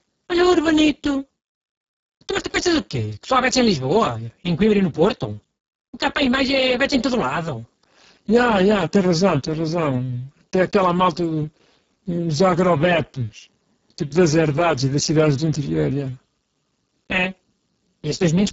Olha o urbanito. Tu, mas tu pensas o quê? Que só há em Lisboa, em Coimbra e no Porto? O que há para a imagem é betos em todo lado. Ya, ya, tem razão, tem razão. Até aquela malta dos agrobetos, tipo das herdades e das cidades do interior, ya. É. E esses dois meninos